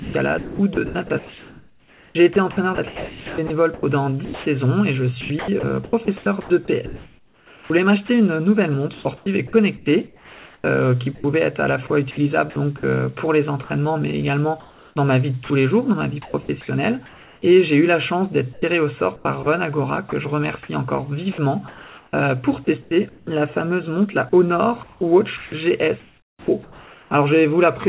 d'escalade ou de natation. J'ai été entraîneur d'athlétisme bénévole pendant 10 saisons et je suis euh, professeur d'EPS. Je voulais m'acheter une nouvelle montre sportive et connectée euh, qui pouvait être à la fois utilisable donc euh, pour les entraînements mais également dans ma vie de tous les jours, dans ma vie professionnelle. Et j'ai eu la chance d'être tiré au sort par Run Agora, que je remercie encore vivement, euh, pour tester la fameuse montre, la Honor Watch GS Pro. Alors je vais vous la